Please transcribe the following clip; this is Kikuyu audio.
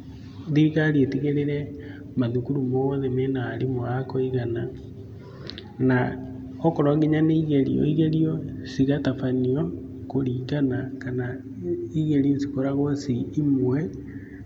thirikari ĩtigĩrĩre mathukuru mothe mena arimũ akũigana na okorwo nginya nĩ igerio, igerio cigatabanio kũringana kana igerio cikoragwo ci imwe